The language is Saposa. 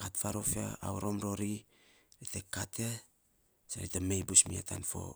kat faarof ya fa aurom rori, ri te mei bus mi ya tan fo